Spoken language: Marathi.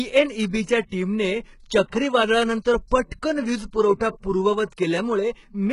टी.एन.ई.बी.च्या टीमने चक्रीवादळानंतर पटकन वीजपुरवठा पूर्ववत केल्यामुळे